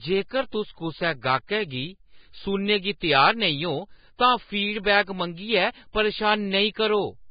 जेकर तुस कुसै गाह्कै गी सुनने गी त्यार नेईं ओ, तां फीडबैक मंग्गियै परेशान नेईं करो।